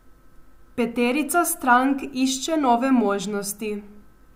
Peterica strank išče nove možnosti.